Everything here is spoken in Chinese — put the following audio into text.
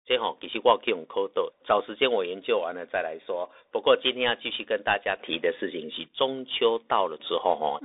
这吼其实我给侬口豆，找时间我研究完了再来说。不过今天要继续跟大家提的事情是，中秋到了之后，吼